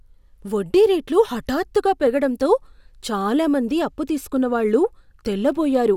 వడ్డీ రేట్లు హఠాత్తుగా పెరుగడంతో చాలా మంది అప్పు తీసుకున్నవాళ్ళు తెల్లబోయారు.